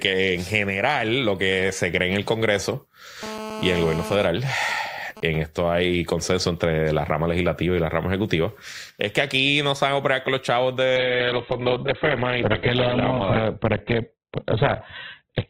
que en general lo que se cree en el Congreso y el gobierno federal en esto hay consenso entre la rama legislativa y la rama ejecutiva, es que aquí no saben operar con los chavos de los fondos de FEMA. Y para que, lo vamos, pero, es que, o sea, es